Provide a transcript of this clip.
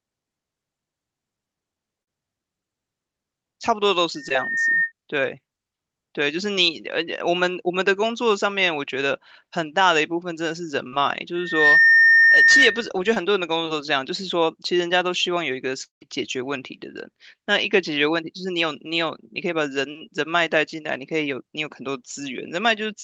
差不多都是这样子。对对，就是你，而且我们我们的工作上面，我觉得很大的一部分真的是人脉，就是说，呃，其实也不是，我觉得很多人的工作都是这样，就是说，其实人家都希望有一个是解决问题的人。那一个解决问题，就是你有你有，你可以把人人脉带进来，你可以有你有很多资源，人脉就是资